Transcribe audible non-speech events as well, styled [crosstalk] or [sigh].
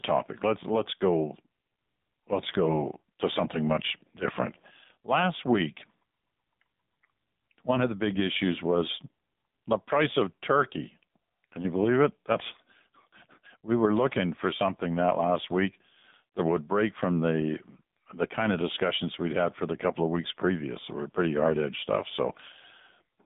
topic. Let's let's go let's go to something much different. Last week, one of the big issues was the price of turkey. Can you believe it? That's [laughs] we were looking for something that last week that would break from the the kind of discussions we'd had for the couple of weeks previous. That were pretty hard edge stuff. So